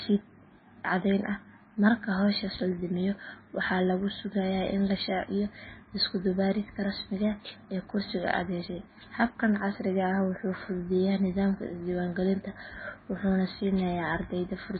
rasiidh caddeyn ah. Marka howshaas la dhameeyo waxaa lagu sugayaa in la shaaciyo isku dubbaridka rasmiga ah ee kursiga aad heshay. Habkan casriga ah wuxuu fududeeyaa nidaamka isdiiwaangelinta wuxuuna siinayaa ardayda